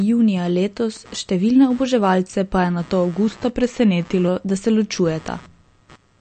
junija letos, številne oboževalce pa je nato avgusta presenetilo, da se ločujeta.